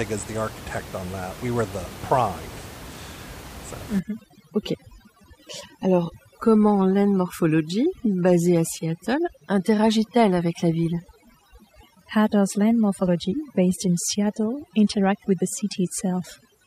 as the architect on that. We were the prime. So. Mm-hmm. OK. Alors, comment Land Morphology, basée à Seattle, interagit-elle avec la ville How does land morphology, based in Seattle, interact with the city itself?